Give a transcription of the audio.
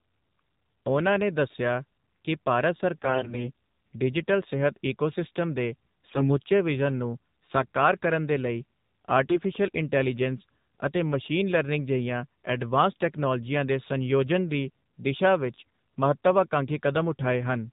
ਉਨ੍ਹਾਂ ਨੇ ਦੱਸਿਆ ਕਿ ਭਾਰਤ ਸਰਕਾਰ ਨੇ ਡਿਜੀਟਲ ਸਿਹਤ ਈਕੋਸਿਸਟਮ ਦੇ ਸਮੁੱਚੇ ਵਿਜ਼ਨ ਨੂੰ ਸਾਕਾਰ ਕਰਨ ਦੇ ਲਈ ਆਰਟੀਫਿਸ਼ੀਅਲ ਇੰਟੈਲੀਜੈਂਸ ਅਤੇ ਮਸ਼ੀਨ ਲਰਨਿੰਗ ਜਿਹੀਆਂ ਐਡਵਾਂਸਡ ਟੈਕਨੋਲੋਜੀਆਂ ਦੇ ਸੰਯੋਜਨ ਦੀ ਦਿਸ਼ਾ ਵਿੱਚ ਮਹੱਤਵਆਕਾਂਖੀ ਕਦਮ ਉਠਾਏ ਹਨ।